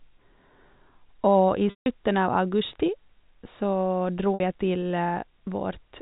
Og i slutten av august så dro jeg til vårt